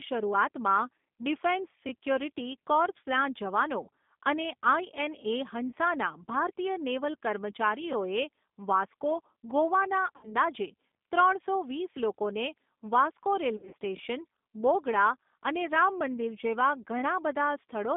શરૂઆતમાં defence security કૉર્પ્સના જવાનો અને આઈએનએ, હંસાના ભારતીય નેવલ કર્મચારીઓએ વાસ્કો, ગોવાના અંદાજે ત્રણસો વીસ લોકોને વાસ્કો રેલવે સ્ટેશન, બોગડા અને રામમંદિર જેવા ઘણા બધા સ્થળઓએ